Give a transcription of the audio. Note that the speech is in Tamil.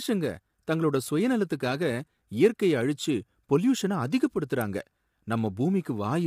மனுஷங்க தங்களோட சுயநலத்துக்காக இயற்கைய அழிச்சு பொல்யூஷன அதிகப்படுத்தறாங்க, நம்ம பூமிக்கு வாய்